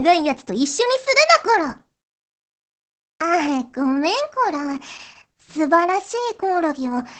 いやつと一緒にするなころ。ああ、ごめんこら。素晴らしいコオロギを